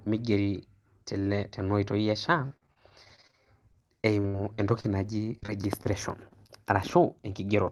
migeri tena oitoi e Sha, eimu entoki naji registration arashu enkigeroto